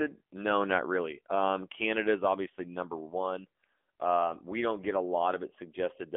No, not really. Um, Canada is obviously number one. Um, we don't get a lot of it suggested